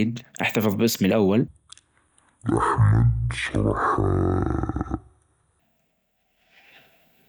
أبدأ يومي بالشاهي أو القهوة. أغلب الوجت أشتغل أو أقرأ وجت الغداء حوالي اثني عشر أو واحدة ، وأخذ لي قسط من الراحة بعده. العشاء يكون عادة بين سبعة و ثمانية بالليل. وبالنسبة للنوم، أروح أ النوم حوالي